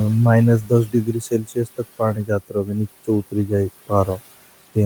माइनस दस degree Celsius तक पानी जात रवे, निच्च उत्री जाएं पारों।